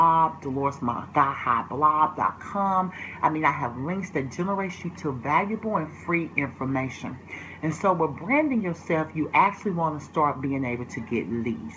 blog, DeloresMcGahablog.com. I mean, I have links that generate you to valuable and free information. And so, with branding yourself, you actually want to start being able to get leads,